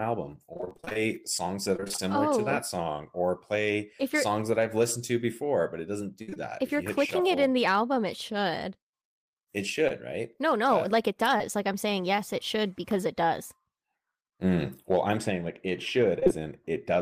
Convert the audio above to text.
album, or play songs that are similar oh. to that song, or play if songs that I've listened to before. But it doesn't do that. If, if you're you clicking shuffle, it in the album, it should. It should, right? No, no, uh, like it does. Like I'm saying, yes, it should because it does. Mm. Well, I'm saying like it should, as in it doesn't